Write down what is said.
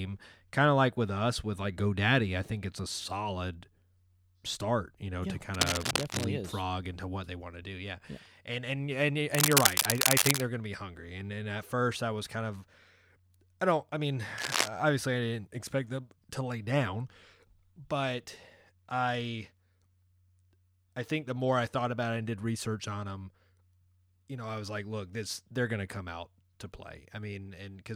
kind of like with us with like GoDaddy, I think it's a solid start you know yeah, to kind of yeah, leapfrog is. into what they want to do yeah. yeah, And, and and and you're right i, I think they're going to be hungry and, and at first i was kind of i don't i mean obviously i didn't expect them to lay down but i i think the more i thought about it and did research on them you know i was like look this they're going to come out to play i mean and because